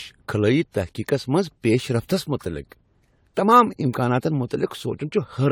خلٲیی تحقیقس منٛز پیشرفتس متعلق! تمام امکاناتن متعلق سوچن چھ